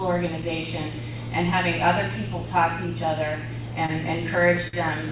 organization and having other people talk to each other and encourage them